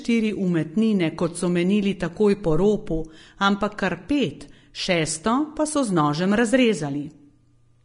štiri umetnine, kot so menili takoj po ropu, ampak kar pet, šesto pa so z nožem razrezali.